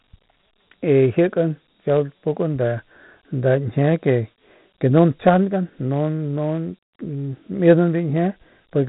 jikan kiau pukan nda ñjie nu nchjiajankan nu maminan biu ñjie porque